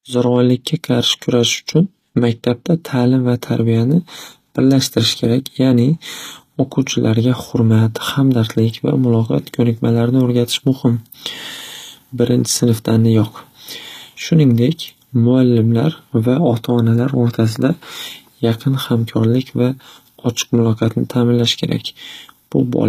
Zo'ravonlikga qarshi kurashish uchun maktabda ta'lim va tarbiyani birlashtirish kerak, ya'ni o'quvchilarga xurmat, hamdardlik va muloqot ko'nikmalarini o'rgatish muhim. Birinchi sinfdanyoq, shuningdek, muallimlar va ota onalar o'rtasida yaqin hamkorlik va ochiq muloqotni ta'minlash kerak. Bu